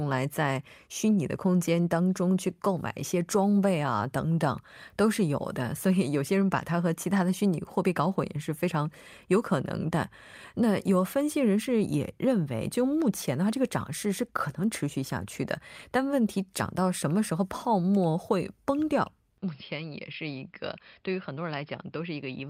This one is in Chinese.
来在虚拟的空间当中去购买一些装备啊，等等，都是有的。所以，有些人把它和其他的虚拟货币搞混，也是非常有可能的。那有分析人士也认为，就目前的话，这个涨势是可能持续下去的，但问题涨到什么时候泡沫会崩掉？目前也是一个 对于很多人来讲都是一个疑问吧，